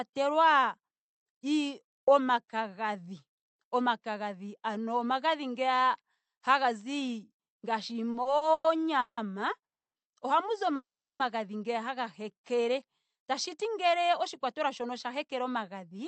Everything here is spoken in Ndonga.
kwatelwa ii- omakagadhi. omakagadhi ano omagadhi ngeya hagazi ngaashi moonyama ohamu zi omagadhi ngeya haga hekele. Tashiti oshikwatelwa shono ngele osha hekela omagadhi.